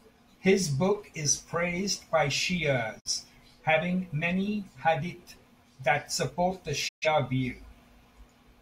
His book is praised by Shi'as having many hadith that support the Shi'a view.